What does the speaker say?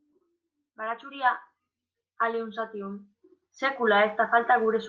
Baratxuria, Allium sativum, sekula ez da falta gure